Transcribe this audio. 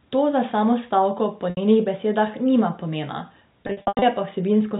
To za samo stavko po njenih besedah nima pomena, predstavlja pa vsebinsko